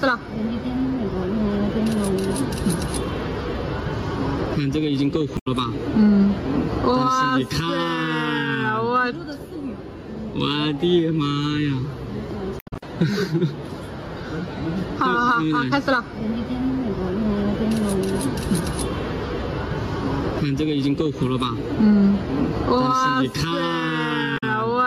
始了。看这个已经够苦了吧？嗯。哇塞！哇，录的四我的妈呀！好好好好，开始了。看这个已经够苦了吧？嗯。哇塞！哇，